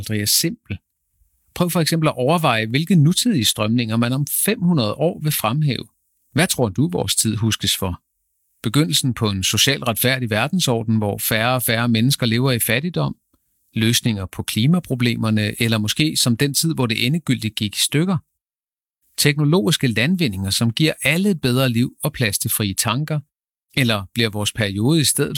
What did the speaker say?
aldrig er simpel. Prøv for eksempel at overveje, hvilke nutidige strømninger man om 500 år vil fremhæve. Hvad tror du, vores tid huskes for? begyndelsen på en socialt retfærdig verdensorden, hvor færre og færre mennesker lever i fattigdom, løsninger på klimaproblemerne, eller måske som den tid, hvor det endegyldigt gik i stykker. Teknologiske landvindinger, som giver alle et bedre liv og plads til frie tanker, eller bliver vores periode i stedet